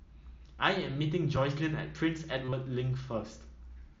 I am meeting Jocelynn at Prince Edward Link first